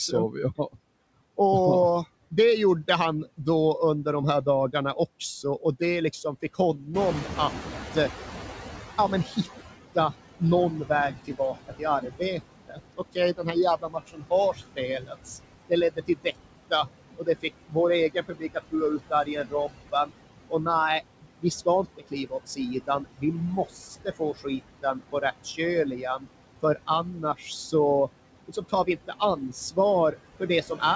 liksom. av. Ja. Och, det gjorde han då under de här dagarna också och det liksom fick honom att eh, ja, men hitta någon väg tillbaka till arbetet. Okej, okay, den här jävla matchen har spelats. Det ledde till detta och det fick vår egen publik att bua ut Arjen Robben. Och nej, vi ska inte kliva åt sidan. Vi måste få skiten på rätt köl igen, för annars så liksom tar vi inte ansvar för det som är